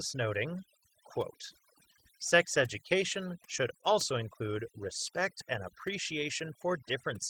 noting, quote, Sex education should also include respect and appreciation for differences,